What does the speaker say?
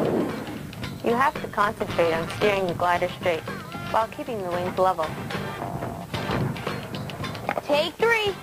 You have to concentrate on steering the glider straight while keeping the wings level. Take three.